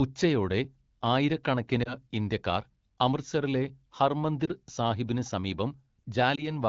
ഉച്ചയോടെ ആയിരക്കണക്കിന് ഇന്ത്യക്കാർ അമൃത്സറിലെ ഹർമന്ദിർ സാഹിബിന് സമീപം